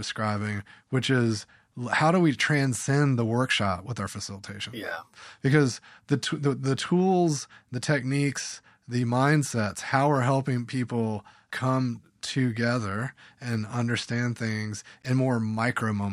describing, which is how do we transcend the workshop with our facilitation? Yeah, because the t- the, the tools, the techniques, the mindsets, how we're helping people come together and understand things in more micro